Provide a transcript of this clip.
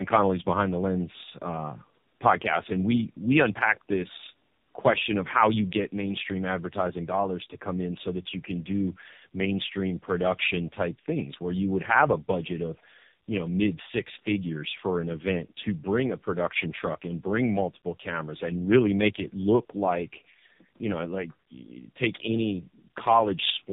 Connolly's behind the lens uh, podcast, and we we unpacked this question of how you get mainstream advertising dollars to come in so that you can do mainstream production type things where you would have a budget of you know mid six figures for an event to bring a production truck and bring multiple cameras and really make it look like you know like take any college sport